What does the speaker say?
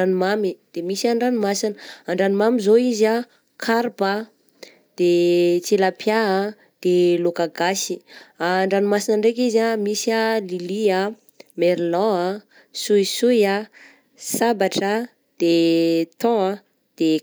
an-dranomamy de misy an-dranomasigna, an-dranomamy izao izy ah: karpa ah, de tilapia ah, de lôka gasy, an-dranomasina ndraika izy ah: lily ah, merlan, soisoy ah, sabatra ah, de thon ah, de